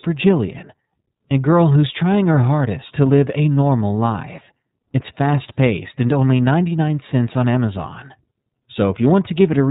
for Jillian, a girl who's trying her hardest to live a normal life. It's fast paced and only 99 cents on Amazon. So if you want to give it a